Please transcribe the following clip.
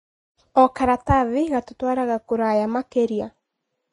O karatathi gatũtwaraga kũraya makĩria.